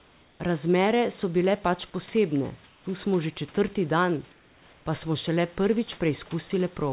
Razmere so bile pač posebne, tu smo že četrti dan, pa smo šele prvič preizkusile